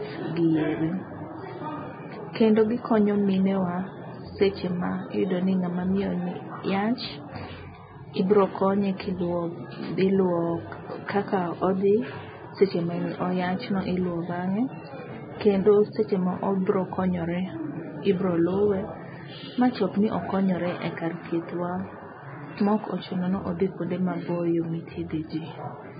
gi eri. Kendo gikonyo minewa seche ma iyudo ni ng'ama miyo ni yach ibiro konye kaka odhi seche ma oyach no iluwo bang'e. Kendo seche mobirokonyore ibiro luwe ma chop ni okonyore ekar thieth wa ma ok ochuno ni odhi kuonde maboyo mithiedhe ji.